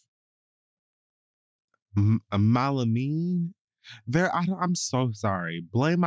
M- uh, Malamine, there I, am so sorry. Blame